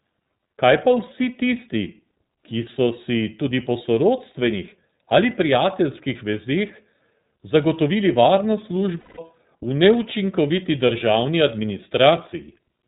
Kaj pa vsi tisti, ki so si, tudi po sorodstvenih ali prijateljskih vezeh, zagotovili varno službo v neučinkoviti državni administraciji?